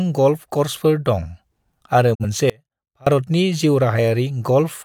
golf कर्सफोर दं, आरो मोनसे भारतनि जिउराहायारि गल्फ